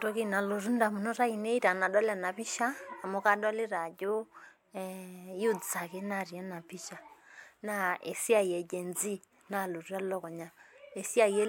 entoki nalotu indamunot ainei tenadol enapisha, amu kadolita ajo youths ake natii enapisha. Naa esiai e Gen z nalotu elukunya. Esiai